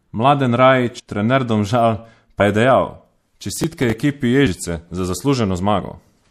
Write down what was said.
Mladen Rajić, trener Domžal, pa je dejal: "Čestitke ekipi Ježice za zasluženo zmago.